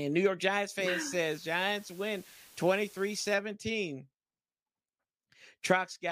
New York Giants fan says Giants win 23 17. Trox